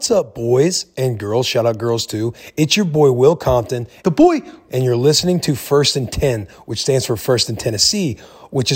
up, boys and girls? Shout out girls too. It's your boy Will Compton, the boy, and you're listening to First and Ten, which stands for First in Tennessee, which